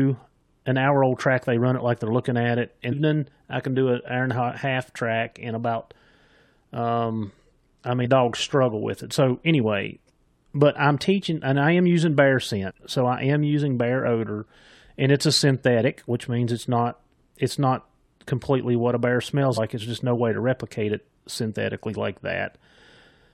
an hour old track, they run it like they're looking at it, and evening I can do an hour and a half track in about. Um, I mean dogs struggle with it. So anyway, but I'm teaching, and I am using bear scent, so I am using bear odor, and it's a synthetic, which means it's not it's not completely what a bear smells like. It's just no way to replicate it synthetically like that.